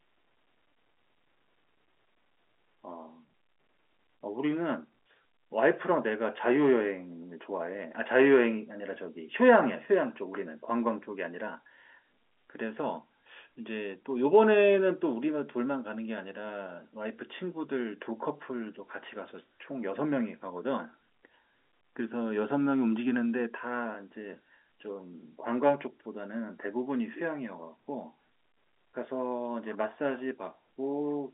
어. 어, 우리는 와이프랑 내가 자유여행을 좋아해. 아, 자유여행이 아니라 저기 휴양이야, 휴양 쪽. 우리는 관광 쪽이 아니라 그래서 이제 또 요번에는 또 우리만 둘만 가는 게 아니라 와이프 친구들 두 커플도 같이 가서 총 여섯 명이 가거든. 그래서 여섯 명이 움직이는데 다 이제 좀 관광 쪽보다는 대부분이 수영이어갖고 가서 이제 마사지 받고